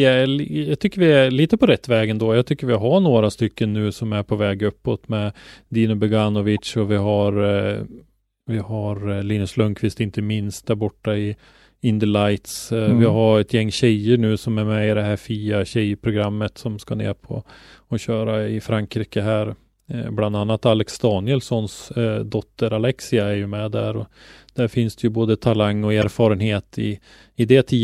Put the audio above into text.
är, jag tycker vi är lite på rätt väg ändå. Jag tycker vi har några stycken nu som är på väg uppåt med Dino Beganovic och vi har, eh, vi har Linus Lundqvist inte minst där borta i In the Lights. Mm. Vi har ett gäng tjejer nu som är med i det här FIA tjejprogrammet som ska ner på och köra i Frankrike här. Bland annat Alex Danielssons dotter Alexia är ju med där. Och där finns det ju både talang och erfarenhet i, i det